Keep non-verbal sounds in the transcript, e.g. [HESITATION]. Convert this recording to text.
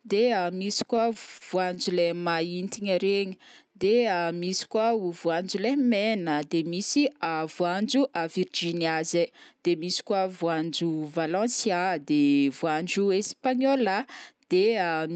de [HESITATION] misy koa voanjo leha maintigny regny, de [HESITATION] misy koa o voanjo leha mena, de misy [HESITATION] voanjo [HESITATION] Virginia zay, de misy koa [HESITATION] voanjo Valencia, de voanjo espagnola, de [HESITATION]